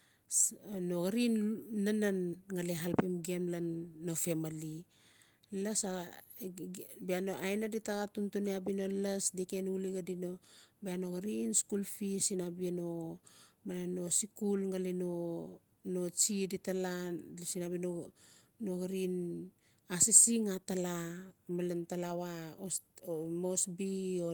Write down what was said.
no garin nanan gali alpim gem lan no famli las bia no aina di gaa tun-tuni abia no las di ken uuli abia no garin scul gee abia no sixul no-no tsi di taa laa sin no garin asisig atala malen talawa mosbi o